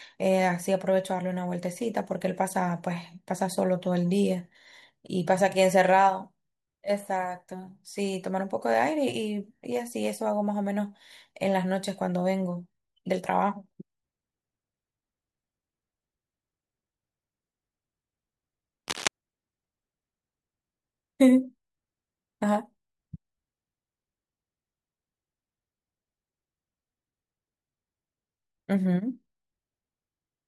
eh, así aprovecho a darle una vueltecita porque él pasa, pues, pasa solo todo el día. Y pasa aquí encerrado. Exacto. Sí, tomar un poco de aire y, y así eso hago más o menos en las noches cuando vengo del trabajo. Ajá. Ujú.